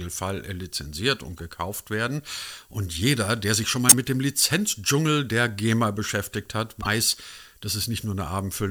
Regelfall lizenziert und gekauft werden. Und jeder, der sich schon mal mit dem Lizenzdschungel der GEMA beschäftigt hat, weiß, das ist nicht nur eine abendfüllende